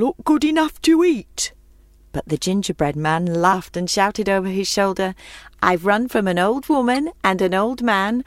look good enough to eat! But the gingerbread man laughed and shouted over his shoulder, I've run from an old woman and an old man.